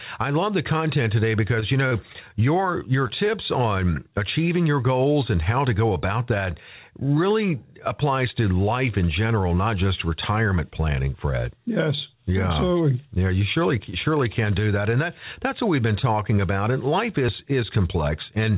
I love the content today because, you know, your, your tips on achieving your goals and how how to go about that really applies to life in general, not just retirement planning, Fred. Yes. Yeah. Absolutely. Yeah, you surely surely can do that. And that that's what we've been talking about. And life is is complex and